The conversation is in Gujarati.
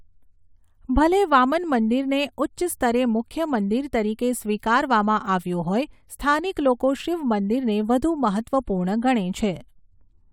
ભલે વામન મંદિરને ઉચ્ચ સ્તરે મુખ્ય મંદિર તરીકે સ્વીકારવામાં આવ્યું હોય, સ્થાનિક લોકો શિવ મંદિરને વધુ મહત્ત્વપૂર્ણ ગણે છે.